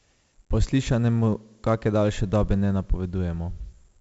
Po slišanem mu kake daljše dobe ne napovedujemo.